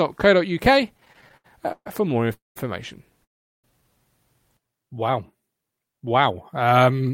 masscreations.co.uk uh, for more information. Wow. Wow. Um,